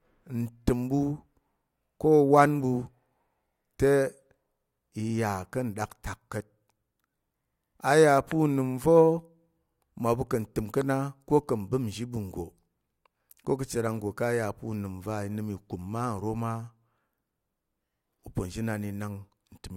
ntəm ɓu ko owan ɓu te i yà ka̱ nɗaktak ka̱t. A yà pa̱ unəm va̱ mmaɓu ka̱ ntəm ka̱ na ko ka̱ mbəp nzhi ɓu nggo ko ka̱ che ranggo ka a ya pa̱ unəm va̱ nəm ikum ma nro ma uponzhinan i nak ntəm